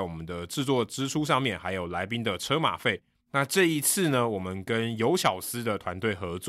我们的制作支出上面，还有来宾的车马费。那这一次呢，我们跟尤小思的团队合